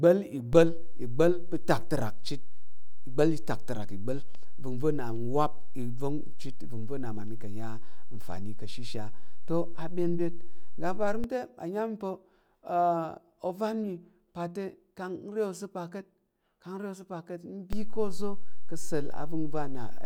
ibəl, ibəl ibəl pa̱ tak tarok chit ibəl itak te rak ibal uvəngva̱ na nwap iveng chit avəngva̱ na mmami ka̱ ta nfani ka̱ she te a byen ngga parəm te a nyang pa̱ ovan mi pate ka̱ nre oza̱ pa ka̱t ka̱ nre oza̱ pa̱ ka̱t u ɓa ko nza̱ ka̱ set avəngva̱ na